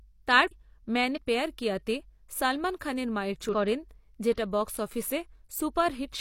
তারপরে ম্যায়নে প্যায়ার কিয়াতে সলমন খানের মায়ের করেন যেটা বক্স অফিসে সুপারহিট